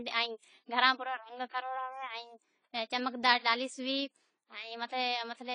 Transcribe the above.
گھران پورین ریگ کروڑ ا ھوی ائین چمکدار ٹائیلس ہوئیں ائیں متھے